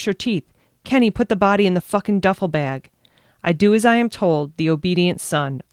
your teeth. Kenny, put the body in the fucking duffel bag. I do as I am told, the obedient son,